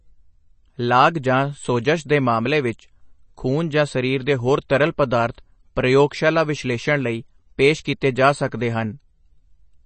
ਲਾਗ ਜਾਂ ਸੋਜਸ਼ ਦੇ ਮਾਮਲੇ ਵਿੱਚ, ਖੂਨ ਜਾਂ ਸਰੀਰ ਦੇ ਹੋਰ ਤਰਲ ਪਦਾਰਥ ਪ੍ਰਯੋਗਸ਼ਾਲਾ ਵਿਸ਼ਲੇਸ਼ਣ ਲਈ ਪੇਸ਼ ਕੀਤੇ ਜਾ ਸਕਦੇ ਹਨ।